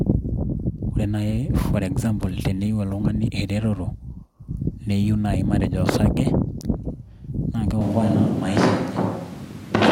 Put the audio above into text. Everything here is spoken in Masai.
ore naaji for example teneyieu oltungani, eretoto neyieu naaji matejo osarge naa kiokoa ena maisha enye.